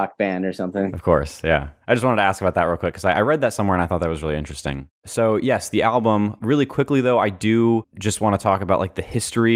band or something of course yeah I just wanted to ask about that real quick because I, I, read that somewhere and I thought that was really interesting. So, yes, the album, really quickly though, I do just want to talk about like the history